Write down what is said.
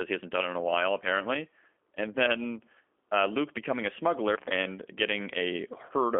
he hasn't done it in a while, apparently. And then uh, Luke becoming a smuggler and getting a herd